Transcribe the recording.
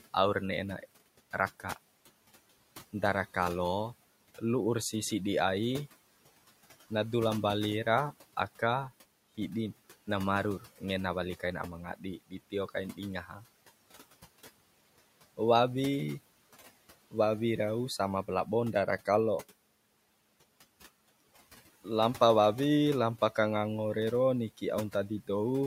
au ra ne'e na raka ndara kalo lu'ur sisidi ai na dula mbali ra aka hidin na marur ngena wali kain aima ngadi di tio kain di ngaha wawi wawi rau sama pa labo ndara kalo lampa wawi lampa ka ngango rero niki aun ntadi dou